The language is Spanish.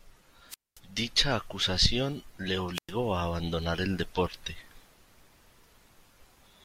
Dicha acusación le obligó a abandonar el deporte.